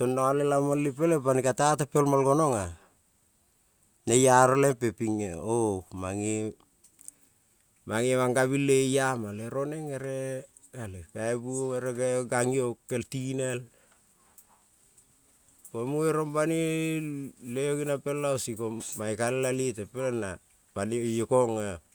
Lela peleng pane ka ta tepel mol gonona neiaro le pe ton o mangabin, lene lama le ruonen er kaibuon gan io kel tinel ko mune, rong banoi le yo genion pel ausik ko mane ka lela lete, pelen yo kona